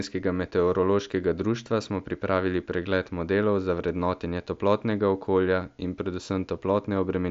Slovenskega meteorološkega društva smo pripravili pregled modelov za vrednotenje toplotnega okolja in predvsem toplotne